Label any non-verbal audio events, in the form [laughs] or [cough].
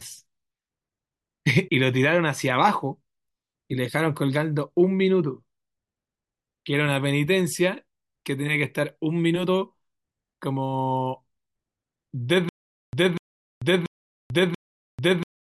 [laughs] y lo tiraron hacia abajo y le dejaron colgando un minuto, que era una penitencia que tenía que estar un minuto como desde